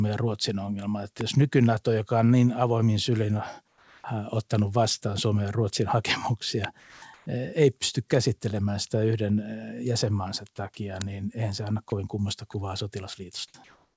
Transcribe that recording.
ja Ruotsin ongelma. Että jos nykynato, joka on niin avoimin sylin äh, ottanut vastaan Suomen ja Ruotsin hakemuksia, eh, ei pysty käsittelemään sitä yhden eh, jäsenmaansa takia, niin eihän se anna kovin kummasta kuvaa sotilasliitosta.